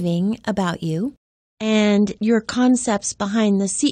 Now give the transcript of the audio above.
about you and your concepts behind the